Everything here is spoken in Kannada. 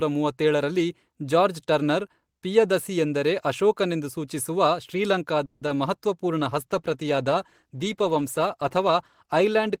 ಮೂವತ್ತೇಳರಲ್ಲಿ, ಜಾರ್ಜ್ ಟರ್ನರ್, ಪಿಯದಸಿಯೆಂದರೆ ಅಶೋಕನೆಂದು ಸೂಚಿಸುವ ಶ್ರೀಲಂಕಾದ ಮಹತ್ತ್ವಪೂರ್ಣ ಹಸ್ತಪ್ರತಿಯಾದ, ದೀಪವಂಸ, ಅಥವಾ ಐಲ್ಯಾಂಡ್